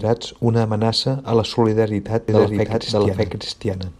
una amenaça a la solidaritat de la fe cristiana.